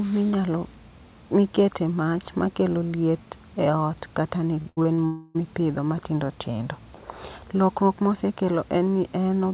minyalo mikete mach ma kelo liet e ot kata ne gwen mipidho matindo tindo. Lokruok mosekelo en ni en